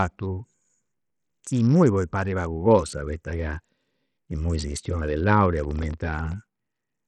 fatu, chi imui podit parri pagu cosa, poita ca imui si chistionat de laurea cumenti a